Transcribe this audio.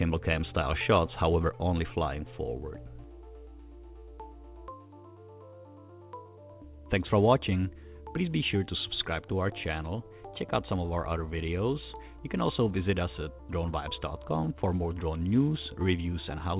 gimbal cam style shots, however only flying forward. Thanks for watching, please be sure to subscribe to our channel check out some of our other videos. You can also visit us at dronevibes.com for more drone news, reviews and